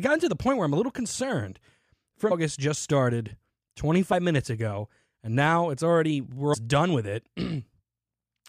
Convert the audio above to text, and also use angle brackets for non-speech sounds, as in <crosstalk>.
gotten to the point where I'm a little concerned. For August just started 25 minutes ago, and now it's already we're almost done with it. <clears throat>